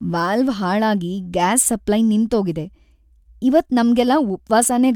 valve ಹಾಳಾಗಿ gas supply ನಿಂತೋಗಿದೆ, ಇವತ್ ನಮ್ಗೆಲ್ಲ ಉಪ್ವಾಸನೇ